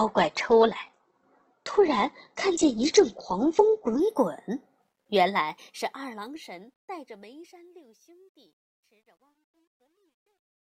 怪出来，突然看见一阵狂风滚滚。原来是二郎神带着梅山六兄弟，持着弯弓和利刃